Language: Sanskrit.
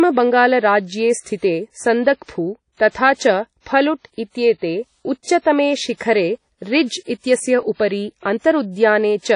पश्चिमबङ्गालराज्ये स्थितेे सन्दक्फु तथा च फलुट् इत्येते उच्चतमे शिखरे रिज् इत्यस्य उपरि अन्तरुद्याने च